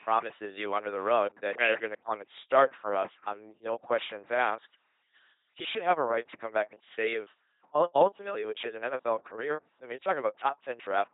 promises you under the rug that right. you're going to come and start for us on um, no questions asked he should have a right to come back and save ultimately which is an NFL career I mean you're talking about top 10 draft